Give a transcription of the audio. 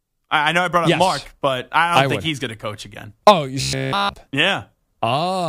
I, know I brought up yes. Mark, but I don't I think would. he's going to coach again. Oh, you're saying Bob? Yeah.